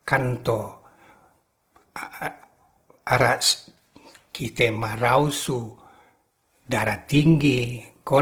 kan to ara kite marau su dara tinggi